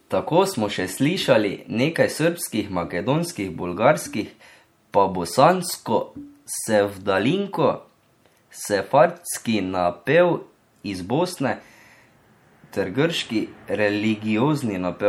Tako smo še slišali nekaj srbskih, makedonskih, bolgarskih, pa bosansko sevdalinko, sefardski napev iz Bosne ter grški religiozni napev.